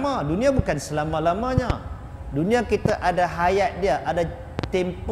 lama dunia bukan selama-lamanya dunia kita ada hayat dia ada tempoh